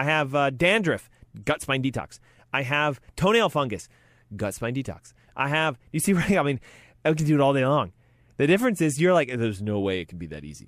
have uh, dandruff, gut spine detox. I have toenail fungus, gut spine detox. I have, you see, right? I mean, I can do it all day long. The difference is you're like, there's no way it can be that easy.